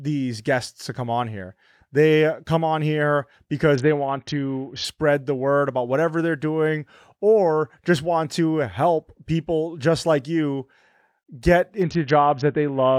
these guests to come on here. They come on here because they want to spread the word about whatever they're doing or just want to help people just like you get into jobs that they love